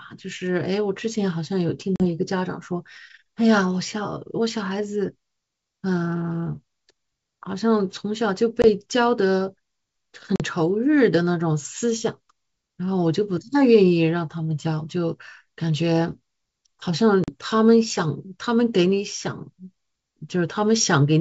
吧。就是，哎，我之前好像有听一个家长说，哎呀，我小我小孩子，嗯、好像从小就被教得很仇日的那种思想。然后我就不太愿意让他们教，就感觉好像他们想，他们给你想，就是他们想给